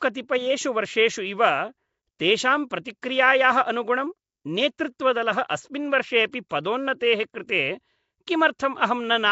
कतिपयेषु वर्षेषु इव तेषां प्रतिक्रियायाः अनुगुणं, नेतृत्वदलः अस्मिन् वर्षे अपि पदोन्नतेः कृते किमर्थम् अहं न